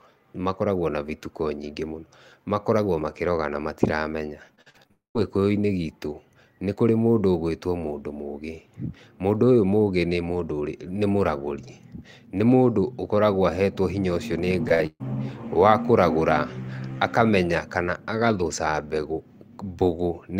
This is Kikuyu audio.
Makoragwo na bituko nyingĩ mũno, makoragwo makĩroga na matiramenya. gĩkũyũ-inĩ gitũ nĩ kũrĩ mũndũ ũgwĩtwo mũndũ mũgĩ, mũndũ ũyũ mũgĩ nĩ mũragũri nĩ mũndũ akoragwo ahetwo hinya ũcio nĩ Ngai wa kũragũra akamenya kana agathũca mbegũ, mbũgũ nĩ